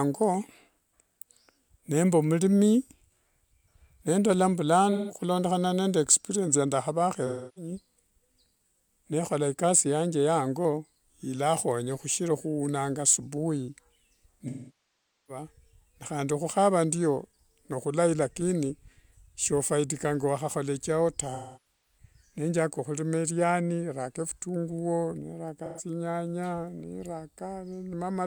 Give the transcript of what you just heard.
yanje ya ango ilakhonya khushira khuunanga asubui khukhavakhandi khukhava ndio nikhulai lakini sofaidika ngowakhakhola chiao tawe nenjaka okhurima eriani, raka phitunguo nerala thinyanya neraka nindima